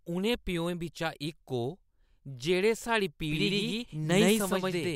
उ'नें प्योएं बिच्चा इक ओ जेह्ड़े साढ़ी पीढ़ी गी नेईं समझदे।